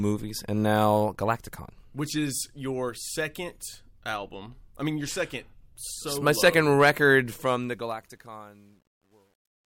Movies, and now Galaktikon. Which is your second album. I mean, your second solo. It's my second record from the Galaktikon world. Right.